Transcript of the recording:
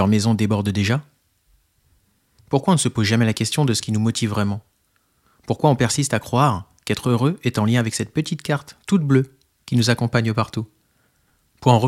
leur maison déborde déjà Pourquoi on ne se pose jamais la question de ce qui nous motive vraiment Pourquoi on persiste à croire qu'être heureux est en lien avec cette petite carte toute bleue qui nous accompagne partout Pour en